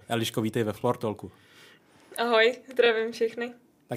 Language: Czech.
Eliško, vítej ve Flortolku. Ahoj, zdravím všechny. Tak